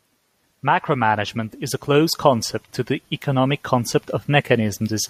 Macromanagement is a close concept to the economic concept of mechanism